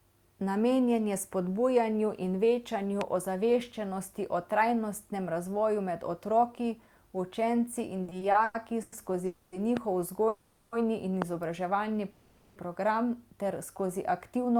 Namenjen je spodbujanju in večanju ozaveščenosti o trajnostnem razvoju med otroki, učenci in dijaki skozi njihov vzgojni in izobraževalni program ter skozi aktivno